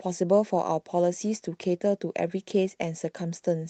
possible for our policies to cater to every case and circumstance